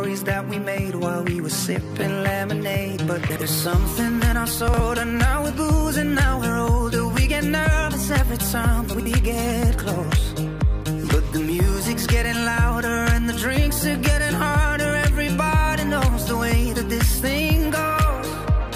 that we made while we were sipping lemonade. But there's something in our soul, and now we're boozing, now we're older. We get nervous every time that we get close.